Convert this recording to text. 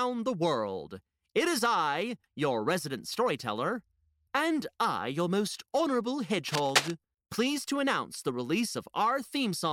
the world. It is I, your resident storyteller, and I, your most honorable hedgehog, pleased to announce the release of our theme